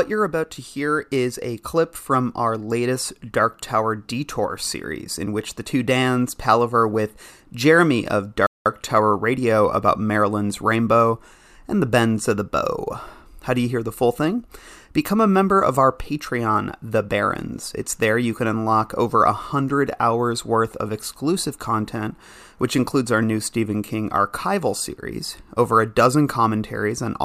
you're about to hear is a clip from our latest Dark Tower Detour series, in which the two Dans palaver with Jeremy of Dark Tower Radio about Maerlyn's rainbow and the bends of the bow. How do you hear the full thing? become a member of our Patreon, The Barrens. It's there you can unlock over a hundred hours worth of exclusive content, which includes our new Stephen King archival series, over a dozen commentaries on